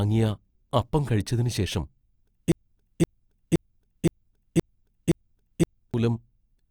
വാങ്ങിയ അപ്പം കഴിച്ചതിന് ശേഷം മൂലം